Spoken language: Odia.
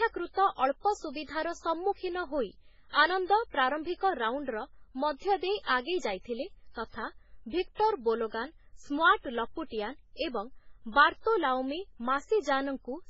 ଅପେକ୍ଷାକୃତ ଅଳ୍ପ ଅସୁବିଧାର ସମ୍ମୁଖୀନ ହୋଇ, ଆନନ୍ଦ ପ୍ରାରମ୍ଭିକ ରାଉଣ୍ଡ୍‌ର ମଧ୍ୟଦେଇ ଆଗେଇ ଯାଇଥିଲେ ତଥା ଭିକ୍ଟର୍‌ ବୋଲୋଗାନ୍‌, ସ୍ମ୍ୱାଟ୍ ଲପୁଟିଆନ୍‌ ଏବଂ ବାର୍ତୋଲୋମିଓ ମାସିଜାନ୍‌ଙ୍କୁ